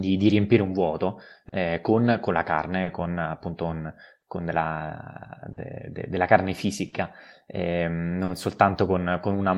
di, di, riempire un vuoto eh, con, con, la carne, con appunto un, con della, de, de, della, carne fisica, ehm, non soltanto con, con un